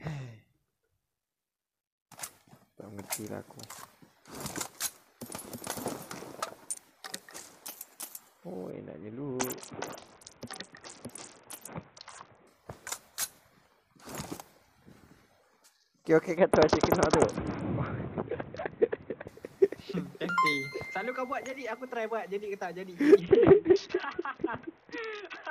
gila aku oh enaknya lu Okay, okay, kata asyik kena hmm, tu Selalu kau buat jadi, aku try buat jadi kita tak jadi